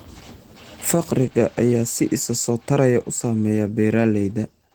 Faqriga ayaa si isa soo taraya u saameeya beeralayda.